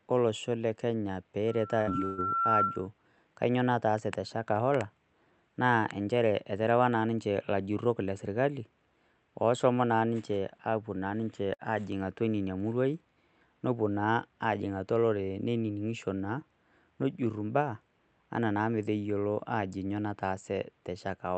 olosho lekenya pee eret eyiolou ajo kainyo nataase teshakahola naanchere eterewa naa ninche ilajurok lesirkali oshomo naa ninche ajing atua nena murai, nepuo naa ajing atua olorere neniningisho naa nejur mbaa ametayiolo naa ajo nyoo nataase teshakahola